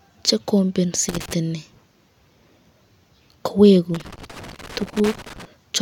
che compenseteni kowegu tuguk